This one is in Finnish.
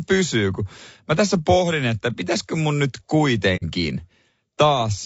pysyy. Kun mä tässä pohdin, että pitäisikö mun nyt kuitenkin taas